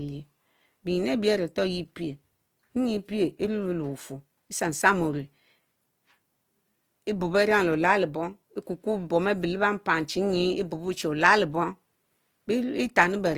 eheh benyin abi arétor yeah pie ɛnyi pie ɛhueluele bufurr ɛpsam pzam orehh ɛbuberen chi olalibo ɛkuku bom abeh leben pan ebubochi olllibor ɛtani beren